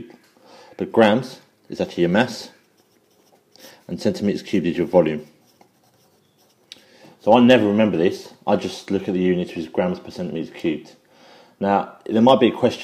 but grams is actually your mass and centimeters cubed is your volume so I never remember this. I just look at the units which is grams per centimetre cubed. Now, there might be a question